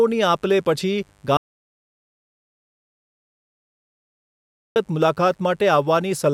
આપ લે પછી, મુલાકાત માટે આવવાની